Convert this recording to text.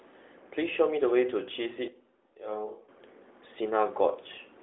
please show me the way to Chesed El Synagogue